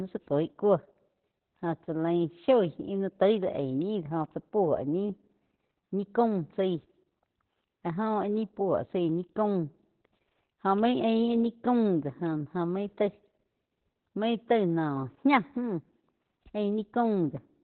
zá coi cuó óh chá lain shoi íh ni toi li aig ñi óh tsá puo ñih, ñih caum zaí áh joh áh ñi puo zaí ñi caum óh main ain áh ñi caum do joh main taig, main taig noh ñáh múh ain ñi caum de